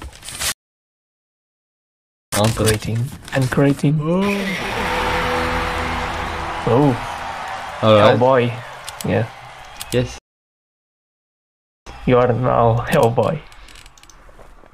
On creating and creating. Oh. All right. Hellboy. Yeah. Yes. You are now Hellboy.